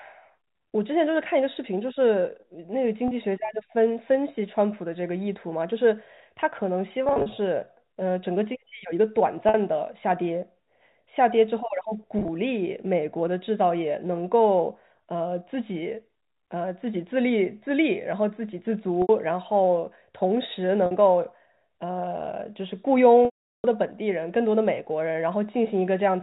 我之前就是看一个视频，就是那个经济学家就分分析川普的这个意图嘛，就是他可能希望的是，呃，整个经济有一个短暂的下跌，下跌之后，然后鼓励美国的制造业能够呃自己呃自己自立自立，然后自给自足，然后同时能够呃就是雇佣的本地人，更多的美国人，然后进行一个这样子